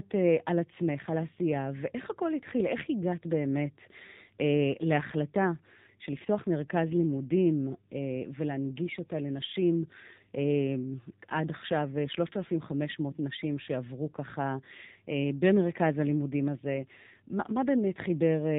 אה, על עצמך, על העשייה, ואיך הכל התחיל, איך הגעת באמת אה, להחלטה של לפתוח מרכז לימודים אה, ולהנגיש אותה לנשים. אה, עד עכשיו 3,500 אה, נשים שעברו ככה אה, במרכז הלימודים הזה. ما, מה באמת חיבר אה,